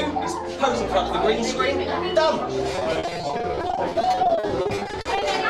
do is pose in front of the green screen. Done.